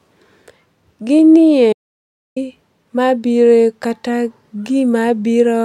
Giniendi mabiro kata gima biro